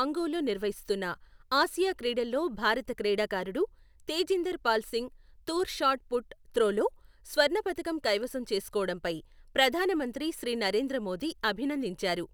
హాంగ్ఝౌలో నిర్వహిస్తున్న ఆసియా క్రీడల్లో భారత క్రీడాకారుడు తేజీందర్ పాల్ సింగ్ తూర్ షాట్ పుట్ త్రోలో స్వర్ణ పతకం కైవసం చేసుకోవడంపై ప్రధానమంత్రి శ్రీ నరేంద్ర మోదీ అభినందించారు.